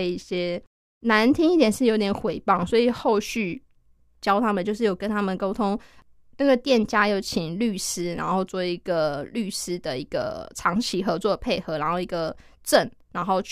一些难听一点是有点毁谤，所以后续教他们就是有跟他们沟通，那个店家有请律师，然后做一个律师的一个长期合作配合，然后一个证，然后